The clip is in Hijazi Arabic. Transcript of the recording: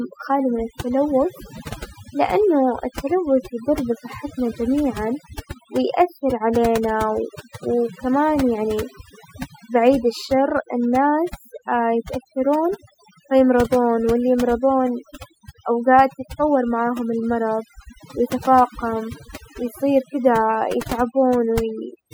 خالي من التلوث، لانه التلوث يضر بصحتنا جميعا ويؤثر علينا، وكمان يعني بعيد الشر الناس يتأثرون فيمرضون، واللي يمرظون اوقات يتطور معاهم المرض ويتفاقم ويصير كدا يتعبون،